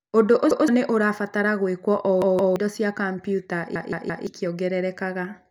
Ũndũ ũcio nĩ ũrabatara gwĩkwo o ũrĩa indo cia kompiuta irathiĩ ikĩongererekaga.